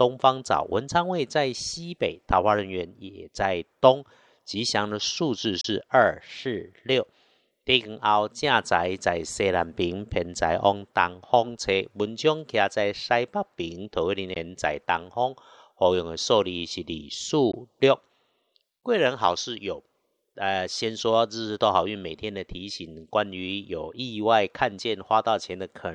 东方找。文昌位在西北，桃花人员也在东。吉祥的数字是二、四、六。丁后正在在西南边，偏在往东方。车文章骑在西北边，桃李园在东方。何运的数字是李六。贵人好事有。呃，先说日日都好运，每天的提醒。关于有意外看见花到钱的，可